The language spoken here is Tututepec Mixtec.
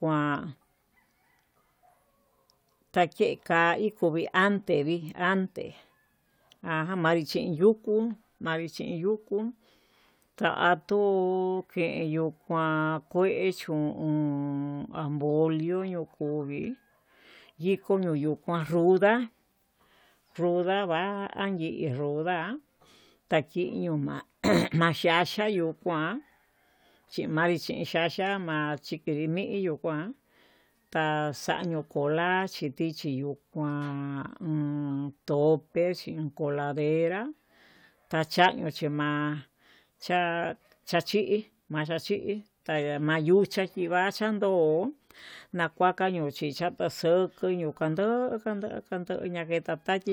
kuán ateke ka'a kuvii ante vii ante manri ché yukuu, manri chen yukuu xa'a tuu ku keyuu kuan ken chún anbolio yuu kuvii yiko no'o koó ruda, ruda va'a anyii ruda takiyuma'a vaxhaxha yuu kuán chi manri xhin xhaxhi'a ma'a chikinri miyuu kuán ta'a xañio konrá chin tichi yuu, kuan tope xhin coladerá tachayio chima'a tachi'í machachi mamayucha chí va'a chando nakuka yuu chinchatá xoko yo'o kandoka ndo kayoka kenda tachí